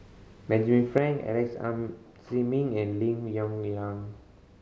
Benjamin Frank Alex Ziming and Lim Yong Liang